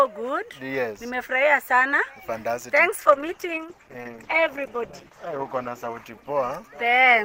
good. Yes. Nimefurahia sana. Fantastic. Thanks for meeting mm. everybody. Eh, uko na sauti poa. Thanks.